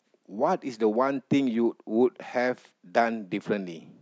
what is the one thing you would have done differently